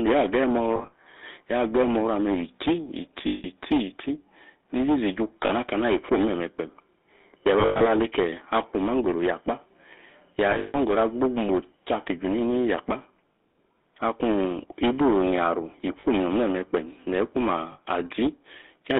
ya gayi mofra ya gayi mofra ame̱ yi tsi, yi tsi, tsi, yi tsi nizizi iju kanakana yi kwom me̱me̱ kpe̱m. Eeyi baba la aleke, akung imangoro agbogbi imotsi aki ju nini ya kpa. Akung ibi oyiaru, yikwom no̱n me̱me̱ kpeem neeyi ikwom azi. Ya